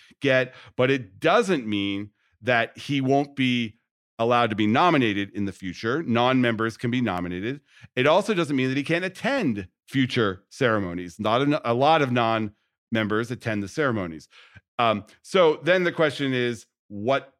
get but it doesn't mean that he won't be allowed to be nominated in the future non-members can be nominated it also doesn't mean that he can't attend future ceremonies not a, a lot of non-members attend the ceremonies um, so then the question is what